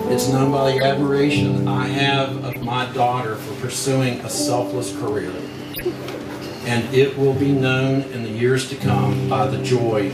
It's known by the admiration I have of my daughter for pursuing a selfless career. And it will be known in the years to come by the joy